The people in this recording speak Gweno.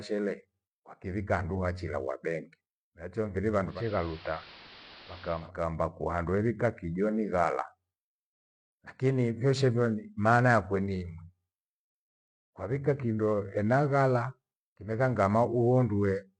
kikutashale, kwakivika handu wachiira uwa benki. Miracho mfiri vandu vandechigha luta vakaamba ku handu erika kijo ni ghala. Lakini ipeshe rua- ndi maana yakwe niim, kwavika kindo ena ghala kindo tha ngama uhondue